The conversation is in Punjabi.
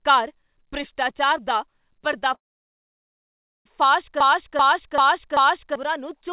ਸਰਕਾਰ ਭ੍ਰਿਸ਼ਟਾਚਾਰ ਦਾ ਪਰਦਾਫਾਸ਼ ਕਰਨ ਨੂੰ